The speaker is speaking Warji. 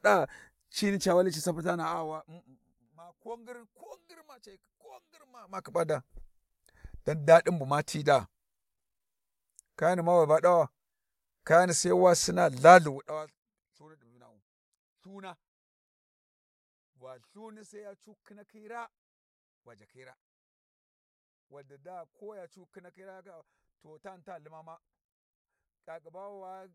da ci ca wali ci sapau a ko ngir ko ngir ma ce ko ngir ma ma khiba daa dan daɗin bu mati daa kayani ma we ba dawawa, kayani sai wa sinna lhalhi wu dawa lthuni ɗi vinawu lthuna, va lthuni sai yacu khinakhi raa va jakkhi raa wandi daa ko ya cu khinakhi raa to tani ta lhima ma kakki ba wa